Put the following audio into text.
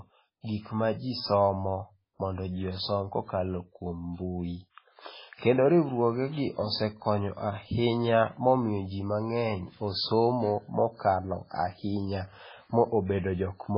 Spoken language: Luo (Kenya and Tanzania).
gik ma ji somo mondo ji osom ka okalo kwuom mbui kendo riwruoge gi osekonyo ahinya momiyo ji mangeny osomo mokalo ahinya maobedo jok